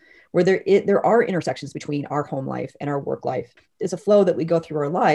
where there, it, there are intersections between our home life and our work life. It's a flow that we go through our life